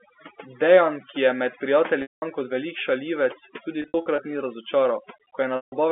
Dejan, ki je med prijatelji znan kot velik šaljivec, tudi tokrat ni razočaral, ko je na zabaven